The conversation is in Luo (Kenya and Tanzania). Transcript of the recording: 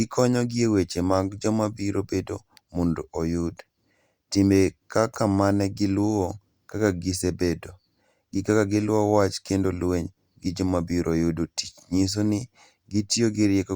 Gikonyogi e weche mag joma biro bedo mondo oyud time kaka manegiluwo, kaka gisebedo gi kaka giluwo wach kendo lweny gijoma biro yudo tich. Nyiso ni gitiyo gi rieko